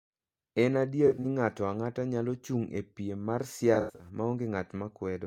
En adier ni ng'ato ang'ata nyalo chung' e piem mar siasa ma onge ng'at ma kwedo.